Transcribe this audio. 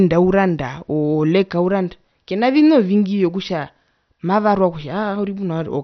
uranda oleka uranda kena vina ovingi vyokutja mavarwa aa aa uri puno vandu